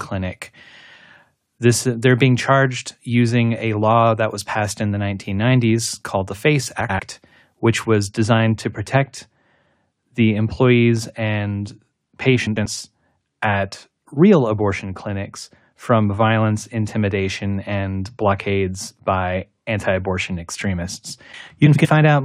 clinic. This, they're being charged using a law that was passed in the 1990s called the FACE Act, which was designed to protect the employees and patients at real abortion clinics from violence, intimidation, and blockades by anti abortion extremists. You can find out